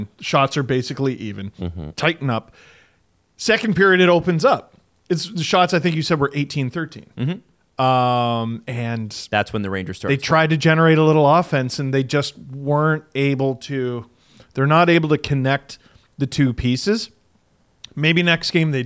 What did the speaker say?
shots are basically even, mm-hmm. tighten up. Second period, it opens up. It's the shots, I think you said, were 18 13. Mm-hmm. Um, and that's when the Rangers started. They tried to generate a little offense and they just weren't able to, they're not able to connect the two pieces. Maybe next game they